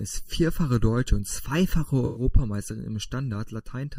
ist vierfache deutsche und zweifache Europameisterin im Standart Latein